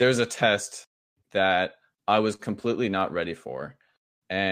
there was a test that I was completely not ready for.